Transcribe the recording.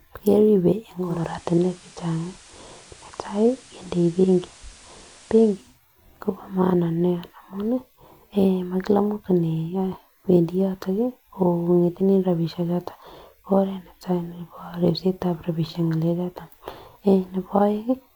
keribe en oratunwek chechang netai kindei benki, benki Kobo maana niaa amun mao Kila mtu newendii yoton nii koyoton nii kongetine rabishek choton ko oret netai nebo ribetab rabishek en ngalek choton. Eh nebo oengi